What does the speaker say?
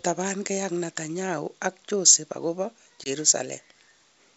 ngokotapange ak Netanyahu ak Joesph agopa Jerusalem